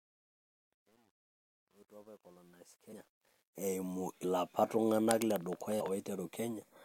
eimu irkoloni oetuo ap ae colonize Kenya eimu ilapa tung'anak ledukuya oiteru Kenya